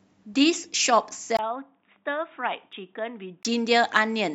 this shop sells Stir Fry Chicken with ginger onions